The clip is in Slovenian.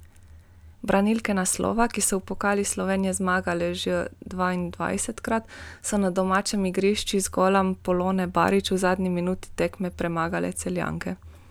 Branilke naslova, ki so v pokalu Slovenije zmagale že dvaindvajsetkrat, so na domačem igrišču z golom Polone Barič v zadnji minuti tekme premagale Celjanke.